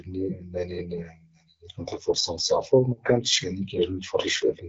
الا كانت الفرصه نسافر الى ما كانتش يعني كايعجبني نتفرج في الافلام